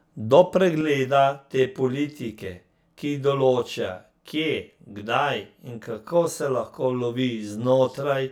Do pregleda te politike, ki določa, kje, kdaj in kako se lahko lovi znotraj